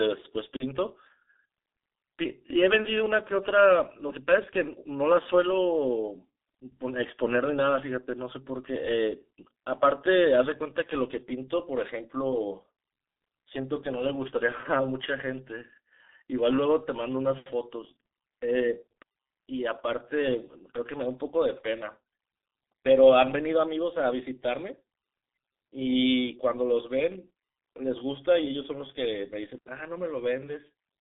después pinto. Pi- Y he vendido una que otra. Lo que pasa es que no las suelo pon- exponer ni nada, fíjate, no sé por qué. Eh, aparte, haz de cuenta que lo que pinto, por ejemplo, siento que no le gustaría a mucha gente. Igual luego te mando unas fotos. Eh, y aparte, creo que me da un poco de pena. Pero han venido amigos a visitarme y cuando los ven, les gusta y ellos son los que me dicen, ah, no me lo vendes.